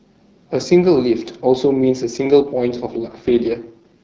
A single lift also means A single point of la failure